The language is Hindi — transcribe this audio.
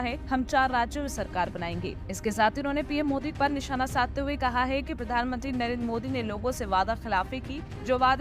है हम चार राज्यों में सरकार बनाएंगे इसके साथ ही उन्होंने पीएम मोदी आरोप निशाना निशाना साधते हुए कहा है कि प्रधानमंत्री नरेंद्र मोदी ने लोगों से वादा खिलाफी की जो वादे